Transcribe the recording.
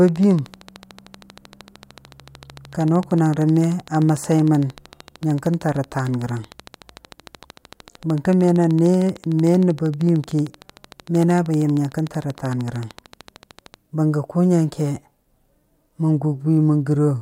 biiyəm, ka no kʊnong nən me a məssaimən nyəngkən tarə taan gərang, barkə me nan me- me nəb ba biiyəm ki me na bən yəm nyong kən tarə taan gərəng bəng ga kʊ nyang nyəng ke, mən gug mən gɨrro